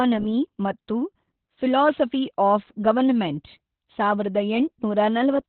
Economy ಮತ್ತು philosophy of government ಸಾವಿರದ ಎಂಟುನೂರ ನಲವತ್ತೇಳು.